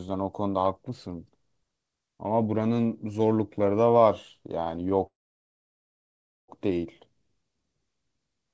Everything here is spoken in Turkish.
yüzden o konuda haklısın. Ama buranın zorlukları da var. Yani yok değil.